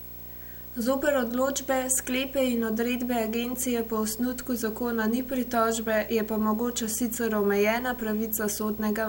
Zoper odločbe, sklepe in odredbe agencije po osnutku zakona ni pritožbe, je pa mogoča sicer omejena pravica sodnega